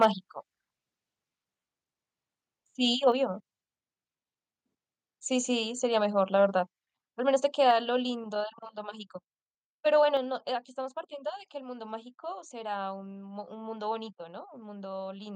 mágico. Sí, obvio. Sí, sí, sería mejor, la verdad. Al menos te queda lo lindo del mundo mágico. Pero bueno, no, eh, aquí estamos partiendo de que el mundo mágico será un, mu- un mundo bonito, ¿no? Un mundo lindo.